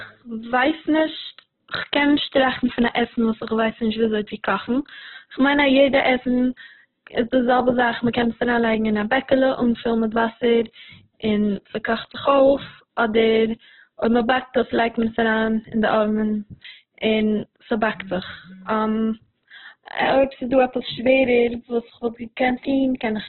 איך ווייס נישט כ'קען נישט טראכטן פון א עסן וואס איך ווייס נישט ווי אזוי צו קאכן, איך מיין אז יעדע עסן איז די זעלבע זאך מ'קען עס אריינלייגן אין א בעקעלע אנפילן מיט וואסער און ס'קאכט זיך אויף אדער אויב מ'באקט עס לייגט מען עס אריין אין די אווען, און... ס'באקט זיך, ע אויב ס'איז דא עפעס שווערע וואס כ'וואלט געקענט טוהן קען איך